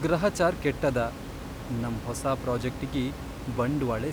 ಗ್ರಹಚಾರ್ ಕೆಟ್ಟದ, ನಮ್ ಹೊಸಾ ಪ್ರೋಜೆಕ್ಟಿಗಿ ಬಂಡ್ವಾಳೇ